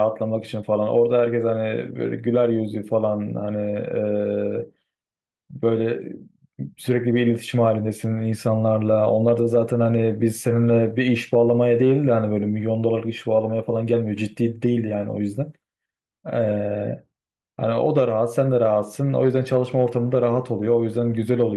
rahatlamak için falan orada herkes hani böyle güler yüzlü falan hani e, böyle sürekli bir iletişim halindesin insanlarla onlar da zaten hani biz seninle bir iş bağlamaya değil de hani böyle milyon dolarlık iş bağlamaya falan gelmiyor ciddi değil yani o yüzden. Hani o da rahat, sen de rahatsın. O yüzden çalışma ortamı da rahat oluyor. O yüzden güzel